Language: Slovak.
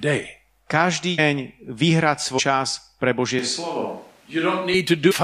day. Každý deň vyhrať svoj čas pre Božie slovo. You don't need to do